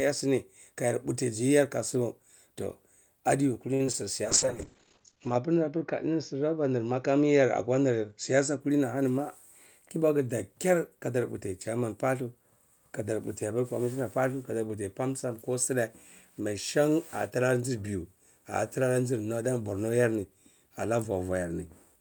ka-yah sini kayar putiji yarkasini toh adini kulini cir siyasa ni mapir nampir ka eni cirraba makami yar apa nir siyasa kulini ahani ma kibaku dakyar kadar puti chairman pullu kadar puti commissioner pullu, khaddar puti pamsec. Ko sirde, mai shan adatira aji biu aha ajinir norther borno yarni ana vwavua ni